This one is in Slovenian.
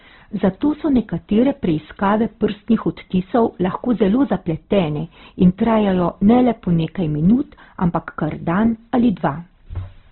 Zato so nekatere preiskave prstnih odtisov lahko zelo zapletene in trajajo ne le po nekaj minut, ampak kar dan ali dva.